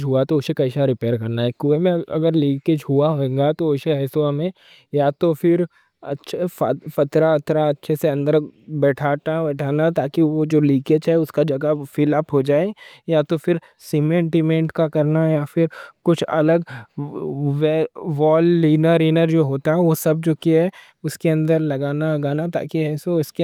ہوا، تو اُسے کیسے ریپیئر کرنا ہے؟ کوئیں میں اگر لیکج ہوا ہوگا، تو اُسے ایسو یا تو پھر فترہ اترہ اچھے سے اندر بٹھانا تاکہ وہ جو لیکج ہے، اُس کا جگہ فل اپ ہو جائے۔ یا تو پھر سیمنٹیمنٹ کا کرنا۔ یا پھر کچھ الگ ویل لائنر جو ہوتا ہے، وہ سب جو کیا ہے اُس کے اندر لگانا تاکہ ایسو اس کے